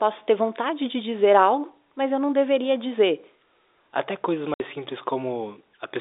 posso ter vontade de dizer algo, mas eu não deveria dizer. Até coisas mais simples como a